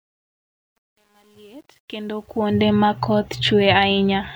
Odak kuonde maliet, kendo kuonde ma koth chue ahinya.